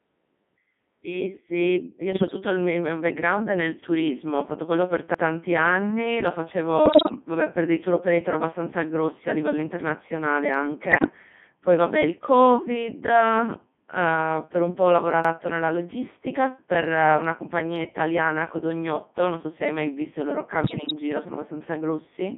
Sì, sì, io ho tutto il mio mio background nel turismo, ho fatto quello per tanti anni, lo facevo, vabbè, per dei tour operator abbastanza grossi a livello internazionale anche. Poi, vabbè, il Covid, eh, per un po' ho lavorato nella logistica per eh, una compagnia italiana, Codognotto, non so se hai mai visto i loro camion in giro, sono abbastanza grossi.